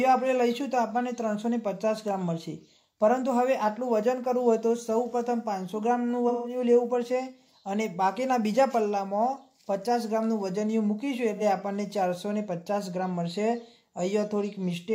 અહીંયા આપણે લઈશું તો આપણને ત્રણસો પચાસ ગ્રામ મળશે પરંતુ હવે આટલું વજન કરવું હોય તો સૌ પ્રથમ પાંચસો ગ્રામનું વજનિયું લેવું પડશે અને બાકીના બીજા પલ્લામાં પચાસ ગ્રામનું વજનિયું મૂકીશું એટલે આપણને ચારસો પચાસ ગ્રામ મળશે અહીંયા થોડીક મિસ્ટેક